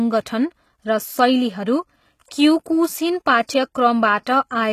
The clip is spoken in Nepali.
सङ्गठन र शैलीहरू क्योकुसिन पाठ्यक्रमबाट